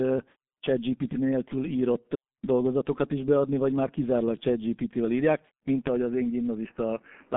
ChatGPT nélkül írott dolgozatokat is beadni, vagy már kizárólag ChatGPT-vel írják, mint ahogy az én gimnazista